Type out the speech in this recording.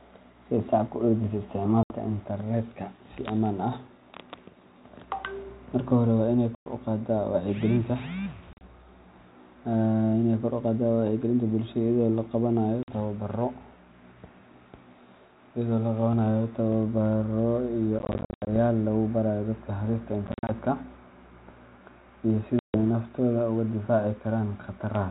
si ay shacabka ugu dhiirrigeliso isticmaalka internetka si ammaan ah. Marka hore, waa inay u qaaddaa wacyigelinta bulshada iyadoo la qabanayo tababbarro iyo ololayaal lagu barayo dadka halista internetka iyo sida naftooda uga difaaci karaan khatarahaas.